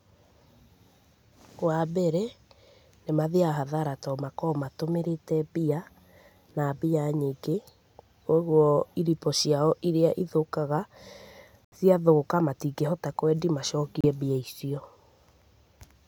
Wa mbere nĩ mathiaga hathara to makoragwo matũmĩrĩte mbia, na mbia nyingĩ, kũguo irio ciao iria ithũkaga, ciathũka matingĩhota kũendia macokie mbia icio .